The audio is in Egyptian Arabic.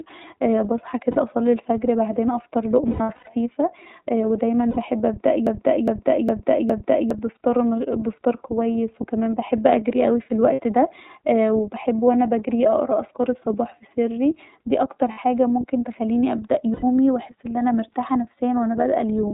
بصحي كدا اصلي الفجر وبعدين افطر لقمه خفيفه لا ودايما بحب ابدأ بفطار اا بفطار كويس وكمان بحب أجري في الوقت ده وبحب وانا بجري اقري اذكار الصباح في سري دي اكتر حاجه ممكن تخليني ابدا يومي واحس أن انا مرتاحه نفسيا وانا بادئه اليوم